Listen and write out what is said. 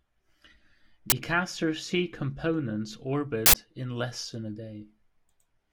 The Castor C components orbit in less than a day.